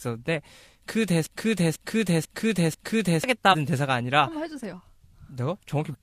있었는데 그 대사가 해야겠다고 받은 대사가 아니라 한번 해주세요. 내가 정확히